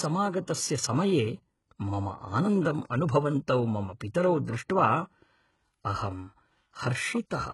समये मम आनन्दम् अनुभवन्तौ मम पितरौ दृष्ट्वा अहं हर्षितः